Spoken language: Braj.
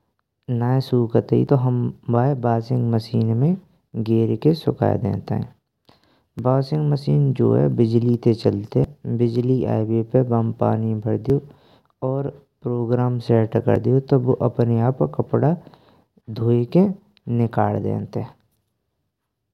नाए सुखतये, तो वये हम वॉशिंग मशीन में गर की सुखाये देन्त हैं। वॉशिंग मशीन जो है बिजली ते चलतेयेइन है, बिजली आवेवे वे बामे पानी भर देयो और प्रोग्राम सेट कर देयो, तो वो अपने आप कपड़ा धोये की निकाल देत है।